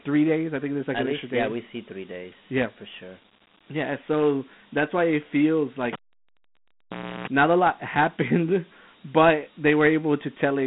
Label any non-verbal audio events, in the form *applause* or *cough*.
three days. I think there's like at an least, extra day. Yeah, we see three days. Yeah, for sure. Yeah, so that's why it feels like not a lot happened, *laughs* but they were able to tell it